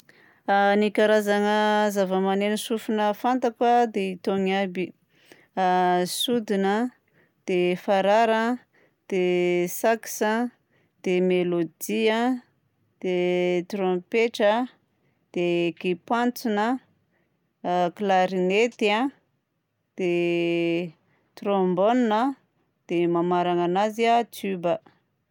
Ny karazagna zavamaneno tsofigna fantako a dia itony aby: sodina, dia farara, dia sax a, dia mélodie a, dia trômpetra, dia kipantsona, klarinety, dia thrombone, dia mamaragna anazy a tuba.